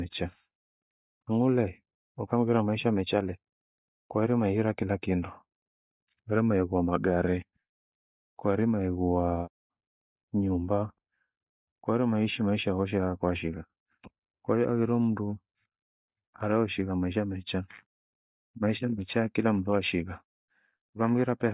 mecha, umule ukamughira maisha mechale, kweli umehira kira kindu. Verime ivo magaree, kwarimo ighua, nyumba! kwarima ishi maisha vosha kwashigha. Kwahiyo haghire mndu, aleushigha maisha mecha. Maisha mecha kila mndu ashigha, rwavira petha